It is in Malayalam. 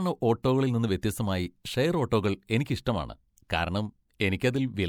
ഓട്ടോകളിൽ നിന്ന് വ്യത്യസ്തമായി, ഷെയർ ഓട്ടോകൾ എനിക്ക് ഇഷ്ടമാണ് , കാരണം എനിക്ക് അതിൽ